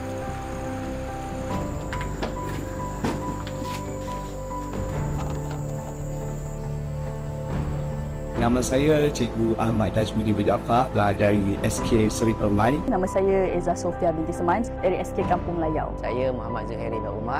Nama saya Cikgu Ahmad Tajmudi Berjaffa dari SK Seri Permai. Nama saya Ezra Sofia binti Semans dari SK Kampung Melayau. Saya Muhammad Zuhairi bin Umar,